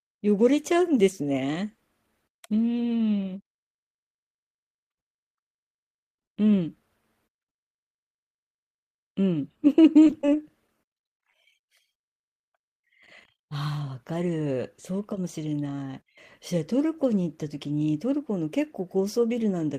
汚れちゃうんですね。うーん。うん。うん。ああ、わかる。そうかもしれない。そしてトルコに行った時に、トルコの結構高層ビルなんだ